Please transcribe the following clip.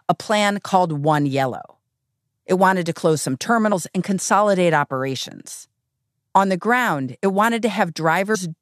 a plan called One Yellow. It wanted to close some terminals and consolidate operations. On the ground, it wanted to have drivers